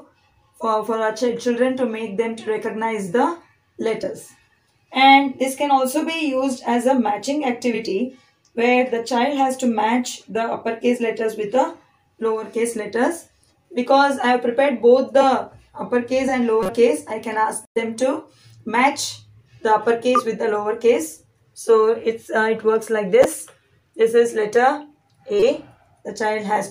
for, for our ch children to make them to recognize the letters. And this can also be used as a matching activity where the child has to match the uppercase letters with the lowercase letters. Because I have prepared both the uppercase and lowercase, I can ask them to match the uppercase with the lowercase. So it's uh, it works like this. This is letter A. The child has